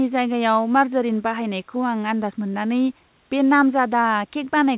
जायगायाव मार्जारिन बाहायनायखौ आं आन्दास मोन्नानै बे नामजादा केक